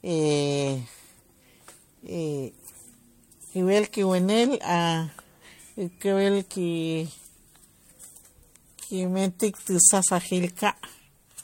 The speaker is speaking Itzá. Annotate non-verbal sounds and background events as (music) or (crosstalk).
(hesitation) kib'el kiwenel a' kib'el ki- kimentik tusasajil ka'